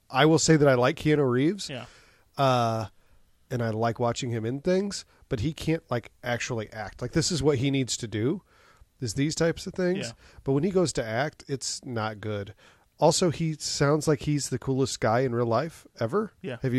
I will say that I like Keanu Reeves. Yeah. Uh, and I like watching him in things, but he can't like actually act. Like this is what he needs to do, is these types of things. Yeah. But when he goes to act, it's not good. Also, he sounds like he's the coolest guy in real life ever. Yeah. Have you